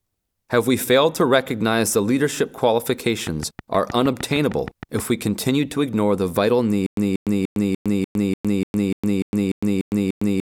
Have we failed to recognize the leadership qualifications are unobtainable if we continue to ignore the vital need